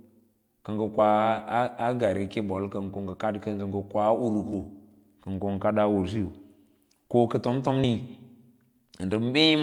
ka nga koa koa urko ka nga ko nga kadaa wr siyo ko ka tomtom nir anda bee